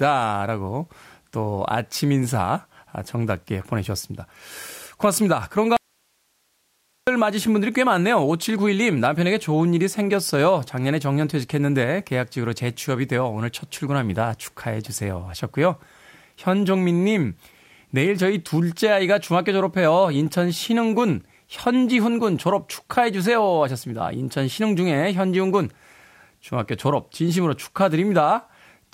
라고 또 아침 인사 아, 정답게 보내주셨습니다. 고맙습니다. 그런가 일들 맞으신 분들이 꽤 많네요. 5791님, 남편에게 좋은 일이 생겼어요. 작년에 정년 퇴직했는데 계약직으로 재취업이 되어 오늘 첫 출근합니다. 축하해주세요. 하셨고요. 현종민님, 내일 저희 둘째 아이가 중학교 졸업해요. 인천 신흥군, 현지훈군 졸업 축하해주세요. 하셨습니다. 인천 신흥중에 현지훈군 중학교 졸업 진심으로 축하드립니다.